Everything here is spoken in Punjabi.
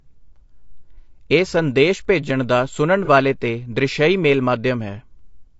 ਇਹ ਸੰਦੇਸ਼ ਭੇਜਣ ਦਾ ਸੁਣਨ ਵਾਲੇ ਤੇ ਦ੍ਰਿਸ਼ਈ ਮੇਲ ਮਾਧਿਅਮ ਹੈ।